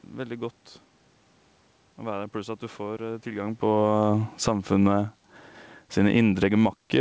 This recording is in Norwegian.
veldig godt å være der, pluss at du får tilgang på Samfundet sine indre gemakker, og der